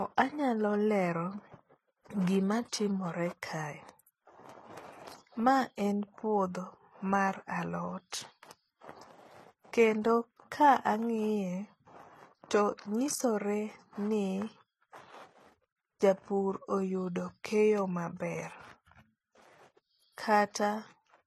anyalo lero gima timore kae. Ma en puodho mar alot. Kendo ka ang'iye to nyisore ni japur oyudo keyo maber. Kata